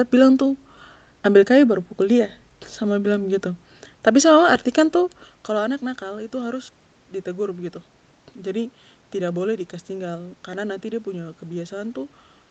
bilang tuh ambil kayu baru pukul dia sap mama bilang begitu tapi sa mama artikan tuh kalo anak nakal itu harus ditegur begitu jadi tidak boleh di kas tinggal karna nanti de punya kebiasan tuh